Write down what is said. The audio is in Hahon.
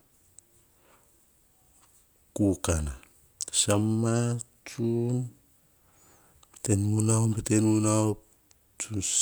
kukana, sasama, tsun bete na nau bete nu nau.